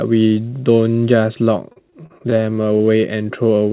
we don't just lock them away and throw